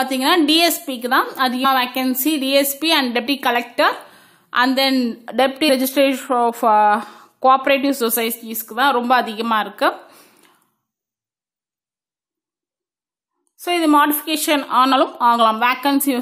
பார்த்தீங்கன்னா டிஎஸ்பிக்கு தான் அதிகமாக vacancy DSP and deputy collector and then deputy registration of cooperative சொசைட்டிஸ்க்கு தான் ரொம்ப அதிகமாக இருக்குது ஸோ இது மாடிஃபிகேஷன் ஆனாலும் ஆகலாம் வேக்கன்சிஸ்